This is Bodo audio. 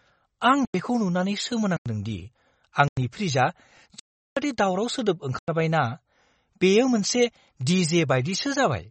आं बेखौ नुनानै सोमोनांदों दि आंनि फ्रिजआ जाबादि दावराव सोदोब ओंखारबाय ना, बेयो मोनसे डिजे बायदिसो जाबाय!